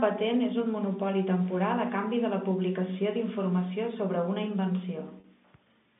patent és un monopoli temporal a canvi de la publicació d'informació sobre una invenció.